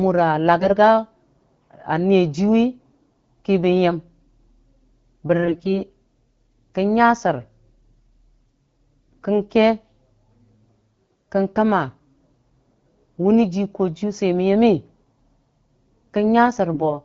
amura lagor ga a niiyajiiwi ko bon yom barki kon nya sor kən ke kən kəmma wʊnijii kojiiyʊ so moniyəmmi kən nya sər bo